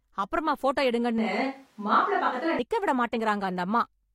அப்றமா ஃபோட்டோ எடுங்கன்னு, மாப்பிள பக்கத்துல நிக்க விடமாட்டேங்கறாங்க அந்தம்மா..